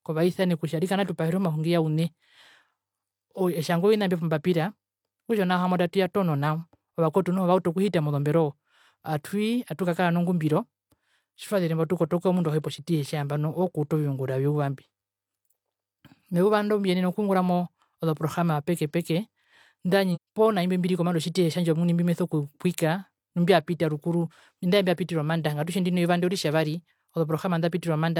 kovaisane kutja arikana tupahera omahungi ya une, etjanga ovina mbyo pombapira, okutja nao ohambotatu yatono nao, ovakuetu noho vautu okuhita mozomberoo, atui atukakara nongumbiro tjitwazire mbo atukotoka omundu auhe potjitihe tje nambano ooku uta oviungura vyeyuva mbi. Meyuva ndo mbiyenenaokuungura mo ozo programa pekepeke ndaningirwa poo naimbi mbiri kombanda yotjitihe tjandje omuini mbimesokupwika nu mbyapita rukuru, andae mbyapitire omandaha ngatutje ndino eyuva oritjavari ozoprograma ndapitire omandaha